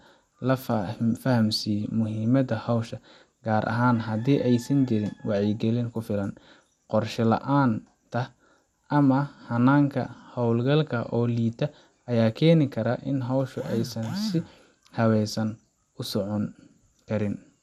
la fahamsiiyo muhiimadda hawsha, gaar ahaan haddii aysan jirin wacyigelin ku filan. Qorshe la’aanta ama hannaanka hawlgalka oo liita ayaa keeni kara in hawshu aysan si habeysan u socon karin.